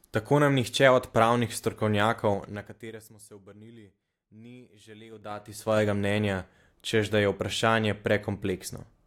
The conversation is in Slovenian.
Tako nam nihče od pravnih strokovnjakov, na katere smo se obrnili, ni želel dati svojega mnenja, češ da je vprašanje prekompleksno.